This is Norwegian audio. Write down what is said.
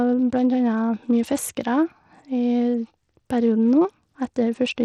blant anna mye fiskere i perioden nå etter første